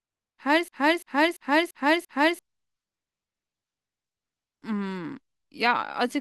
Her Hmm. Ya